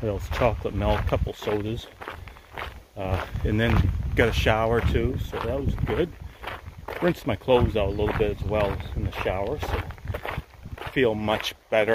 what else, chocolate milk, couple sodas. Uh, and then got a shower too, so that was good. Rinsed my clothes out a little bit as well in the shower, so feel much better